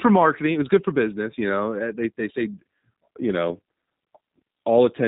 for marketing, it was good for business. You know, eh, they, they say, you know, all